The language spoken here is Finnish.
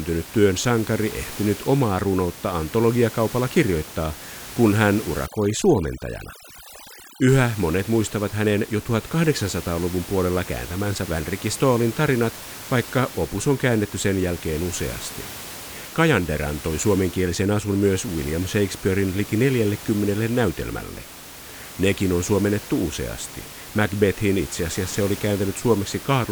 syntynyt työn sankari ehtinyt omaa runoutta antologiakaupalla kirjoittaa, kun hän urakoi suomentajana. Yhä monet muistavat hänen jo 1800-luvun puolella kääntämänsä Vänrikki Stoolin tarinat, vaikka opus on käännetty sen jälkeen useasti. Kajander antoi suomenkielisen asun myös William Shakespearein liki 40 näytelmälle – Nekin on suomennettu useasti. Macbethin itse asiassa se oli kääntänyt suomeksi Carlos